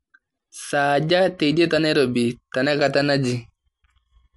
saaja teidie tenairobi tenakata nji